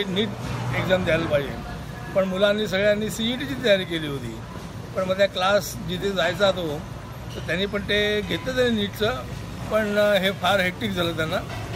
नीट exam द्यायला पाहिजे पण मुलांनी सगळ्यांनी सी ई e टीची तयारी केली होती पण मग त्या क्लास जिथे जायचा तो तर त्यांनी पण ते घेतलं त्यांनी नीटचं पण हे फार हेक्टिक झालं त्यांना